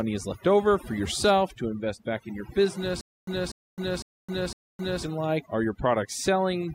money is left over for yourself to invest back in your business? like? Are your products selling?